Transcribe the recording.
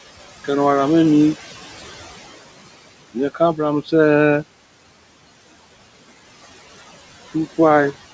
menkabrase tutuaee